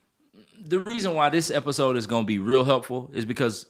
The reason why this episode is going to be real helpful is because